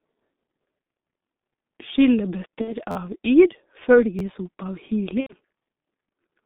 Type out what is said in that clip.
Skyllebøtter av yr følges opp av hyling.